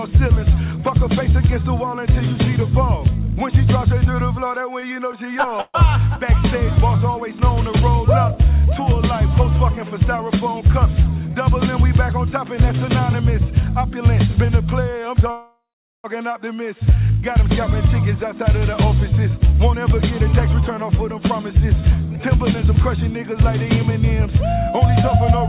ceilings. Fuck her face against the wall until you see the fall. When she drops her through the floor, that when you know she on. Backstage boss always known the road for styrofoam cups. Doubling, we back on top, and that's anonymous. Opulence, been a player, I'm talking optimist. Got them scalping tickets outside of the offices. Won't ever get a tax return off of them promises. Timberlands, I'm crushing niggas like the M&Ms. Only tough for no